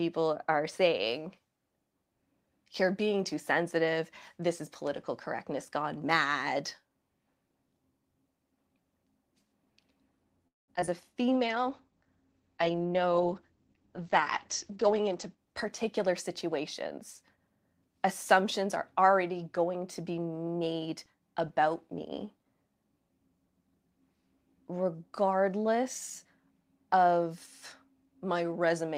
people are saying, you're being too sensitive. This is political correctness gone mad. As a female, I know that going into particular situations, assumptions are already going to be made about me, regardless of my resume